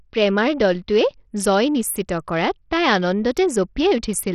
প্ৰেমাৰ দলটোৱে জয় নিশ্চিত কৰাত তাই আনন্দতে জঁপিয়াই উঠিছিল